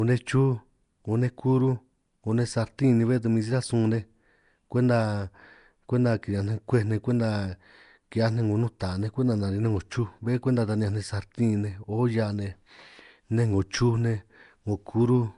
nej chuj 'ngo nej kuruj 'ngo nej sartin ni bé ta min si ránj sun nej, kwenta kwenta kiri'ñanj nej kwej kwenta ki'hiaj nej 'ngo nuta nej, kwenta nari nej 'ngo chuj bé kwenta ta ni'ñanj nej sartin nej, olla nej nej 'ngo chuj nej 'ngo kuruj